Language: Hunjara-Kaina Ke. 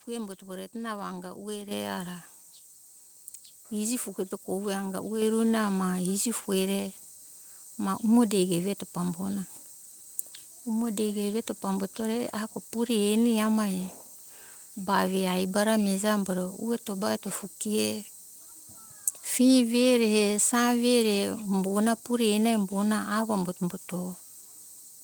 embo to vureto na anga ue re ara iji fuketo kogue ang aue erona ma iji fuere ma umo degi veto pambona umo degi eveto pambutore ahako pure eni amai ba ve araga ra mihija mo ambara ue to fue kie fi ve re, sa ve re hombo ona pure eni umbona avo ombuto